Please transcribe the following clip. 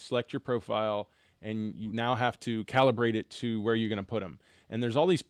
select your profile and now have to calibrate it to where you're going to put them. And there's all these